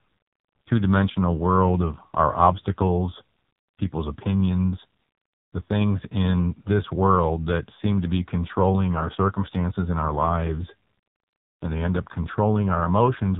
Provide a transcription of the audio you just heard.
two dimensional world of our obstacles, people's opinions, the things in this world that seem to be controlling our circumstances and our lives. And they end up controlling our emotions